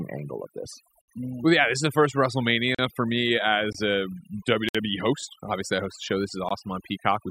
angle of this? Mm. Well, yeah, this is the first WrestleMania for me as a WWE host. Obviously, I host the show. This is awesome on Peacock. We